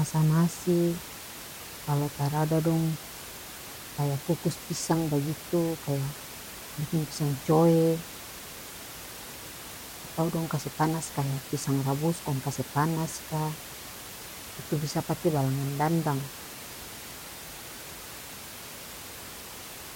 masa nasi kalo tarada dong kaya kukus pisang bagitu kaya biking pisang coe atau dong kase panas kaya pisang rabus kong kase panas ka itu bisa pake balangan dandang